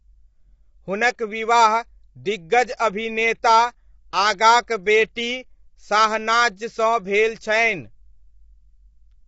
हुनक विवाह दिग्गज अभिनेता आगाक बेटी शाहनाजसँ भेल छनि।